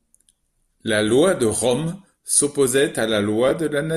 La loi de Rome s'opposait à la loi de la